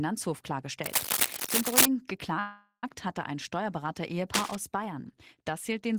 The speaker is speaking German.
klargestellt. Sönkröling geklagt hatte ein Steuerberater-Ehepaar aus Bayern. Das hielt den